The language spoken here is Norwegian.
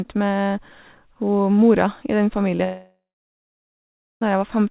kjent med hun mora i den familien når jeg var